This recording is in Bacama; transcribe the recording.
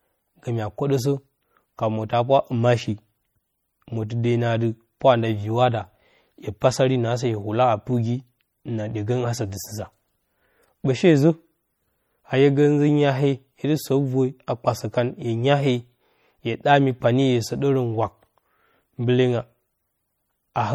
gə mya kwoɗəsə, ka mwota kwa hɨmashi, mwotɨde nə ati pwa a nda virwa da, hye pasari naasə hye wuk a pirgi na ɗyegəni asə dɨ sɨsa, ɓə shezə a hye gə nzə nyhaee, hye dɨ sop rwe, a kpasə kan hye nyahee, hye ɗa mi kpanye, hye səɗərən wak mbalenga na